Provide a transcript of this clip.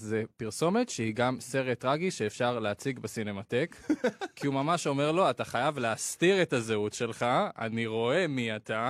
זה פרסומת שהיא גם סרט טרגי שאפשר להציג בסינמטק, כי הוא ממש אומר לו, לא, אתה חייב להסתיר את הזהות שלך, אני רואה מי אתה,